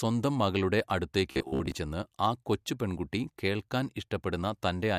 സ്വന്തം മകളുടെ അടുത്തേക്ക് ഓടിച്ചെന്ന്, ആ കൊച്ചു പെൺകുട്ടി കേൾക്കാൻ ഇഷ്ടപ്പെടുന്ന തന്റെ